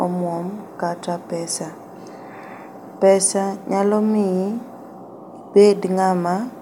omuom kata pesa. Pesa nyalomii ibed ng'ama